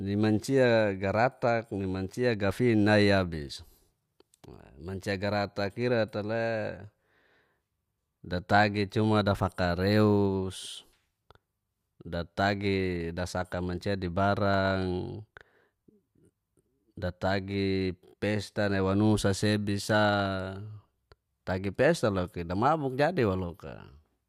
limancia garatak nimancia gafin nai abis, mancia garatak ira te le datagi cuma dafakareus datagi dasaka mancia dibarang datagi pesta nai wanusa sebi sa tagi pesta loka dia mabuk jadi wa loka,